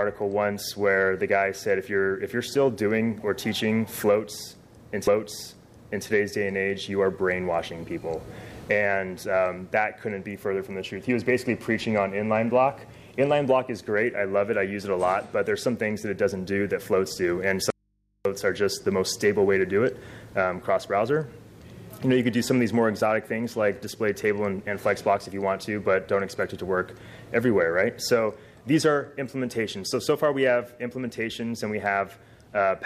article once where the guy said, if you're, if you're still doing or teaching floats in today's day and age, you are brainwashing people. And um, that couldn't be further from the truth. He was basically preaching on inline block. Inline block is great. I love it. I use it a lot. But there's some things that it doesn't do that floats do. And floats are just the most stable way to do it um, cross browser you know, you could do some of these more exotic things like display table and, and Flexbox if you want to, but don't expect it to work everywhere, right? So these are implementations. So, so far we have implementations and we have uh,